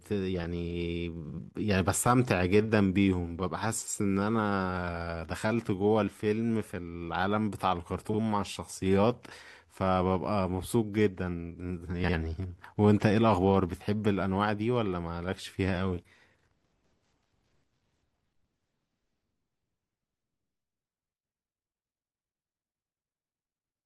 بت يعني يعني بستمتع جدا بيهم ببقى حاسس ان انا دخلت جوه الفيلم في العالم بتاع الكرتون مع الشخصيات فببقى مبسوط جدا يعني وانت ايه الاخبار بتحب الانواع دي ولا مالكش فيها قوي